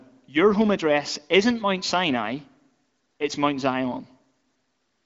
your home address isn't Mount Sinai, it's Mount Zion.